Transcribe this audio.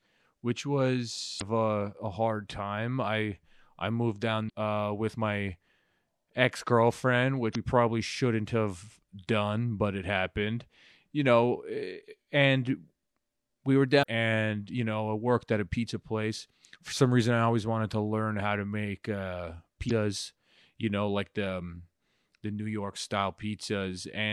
which was of a, a hard time. I I moved down uh, with my ex girlfriend, which we probably shouldn't have done, but it happened. You know, eh, and we were down and you know, I worked at a pizza place for some reason I always wanted to learn how to make uh, pizzas, you know, like the um, the New York style pizzas. And